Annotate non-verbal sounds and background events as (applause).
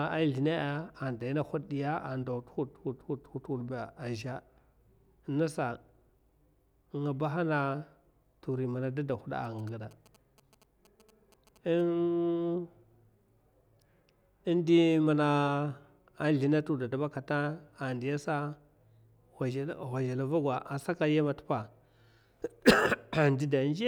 a sidina’a a an daina hud diya a ndaw tuhud yuhud ba azha in nasa nga bahana turi mana dide hud a’a anga gada ing indi mana a sldina tuwuda dibba kufa a ndiya salhezhallav agwa, asakod yama tippa (noise) a ndidda